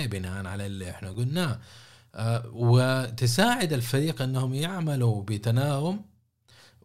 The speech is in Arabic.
بناء على اللي احنا قلناه آه، وتساعد الفريق انهم يعملوا بتناغم